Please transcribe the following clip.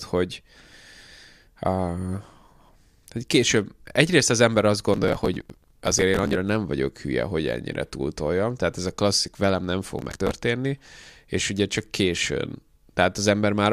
hogy uh, később egyrészt az ember azt gondolja, hogy azért én annyira nem vagyok hülye, hogy ennyire túltoljam, tehát ez a klasszik velem nem fog megtörténni, és ugye csak későn. Tehát az ember már